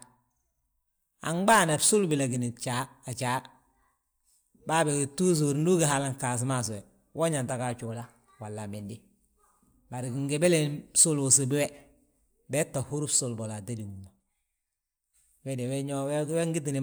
Anɓaana bsuli bila gíni bjaa, ajaa, baa bége túsur ndu ugí halin Gasamas we, we ñe ŧagi ajuula, wolla amindi. Bari gingébele sulu usibi we, bee tta húri bsulu bolo, atédin bi ma; We de ño we ngitin